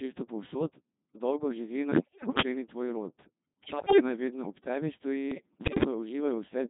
čisto povsod, dolgo živi naj cel kleni tvoj rod, Čarli naj vedno ob tebi stoji, ti pa uživaj vse